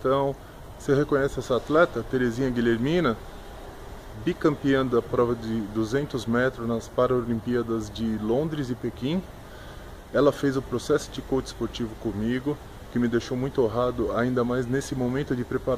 Betão. Você reconhece essa atleta, Terezinha Guilhermina, bicampeã da prova de 200 metros nas Paralimpíadas de Londres e Pequim. Ela fez o processo de coach esportivo comigo, que me deixou muito honrado, ainda mais nesse momento de